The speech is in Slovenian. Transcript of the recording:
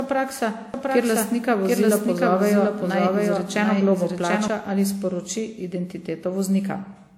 praksa, kjer lastnika vozila pozovejo, naj izrečeno globo plača ali sporoči identiteto voznika.